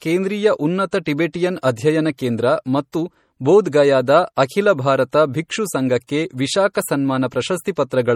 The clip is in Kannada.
ಕೇಂದ್ರೀಯ ಉನ್ನತ ಟಿಬೆಟಿಯನ್ ಅಧ್ಯಯನ ಕೇಂದ್ರ ಮತ್ತು ಬೋಧ್ ಗಯಾದ ಅಖಿಲ ಭಾರತ ಭಿಕ್ಷು ಸಂಘಕ್ಕೆ ವಿಶಾಖ ಸನ್ಮಾನ ಪ್ರಶಸ್ತಿ ಪತ್ರಗಳನ್ನು